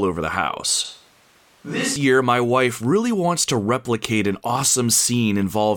over the house. This year, my wife really wants to replicate an awesome scene involving